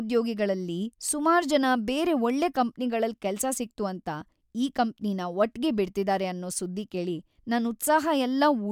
ಸಹೋದ್ಯೋಗಿಗಳಲ್ಲಿ ಸುಮಾರ್ಜನ ಬೇರೆ ಒಳ್ಳೆ ಕಂಪ್ನಿಗಳಲ್‌ ಕೆಲ್ಸ ಸಿಕ್ತು ಅಂತ ಈ ಕಂಪ್ನಿನ ಒಟ್ಗೆ ಬಿಡ್ತಿದಾರೆ ಅನ್ನೋ ಸುದ್ದಿ ಕೇಳಿ ನನ್‌ ಉತ್ಸಾಹ ಎಲ್ಲ